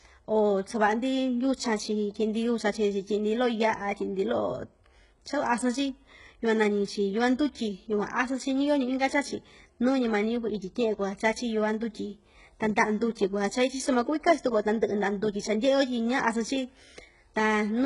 oo savaꞌa‑ndi yuchan‑chi tyiꞌi‑ndi yuchan chiꞌi‑chi tyiꞌi‑ndi loꞌo yaꞌa tyiꞌndi loꞌo chaa kuu asɨɨn‑chi yukuan nañi‑chi yuva ndutyi tukuan asɨn‑chi ñayoo‑ñi inka chachi nuuñi maa ñiyɨvɨ ityi tyeꞌen kuua cha chachi yuva ndutyi ta ndaꞌa ndutyi kuu cha chai‑chi so makuvi kachi tuku‑yo tandɨꞌɨ ndaꞌa ndutyi cha ndyeꞌe‑yo tyi ña asɨɨn chi ta